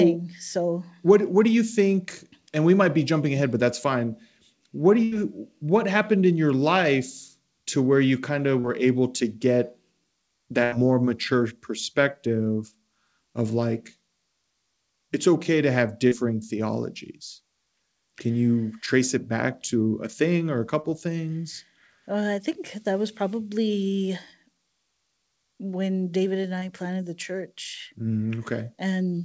thing. So what, what do you think, and we might be jumping ahead, but that's fine. What do you, what happened in your life to where you kind of were able to get that more mature perspective of like it's okay to have differing theologies can you trace it back to a thing or a couple things uh, i think that was probably when david and i planted the church mm, okay and